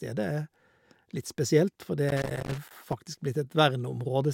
stedet er litt spesielt, for det er faktisk blitt et verneområde